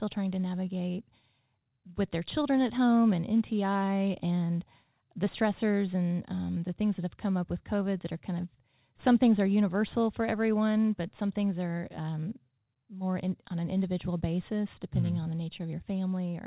trying to navigate with their children at home and nti and the stressors and um, the things that have come up with covid that are kind of some things are universal for everyone, but some things are um, more in, on an individual basis, depending mm-hmm. on the nature of your family or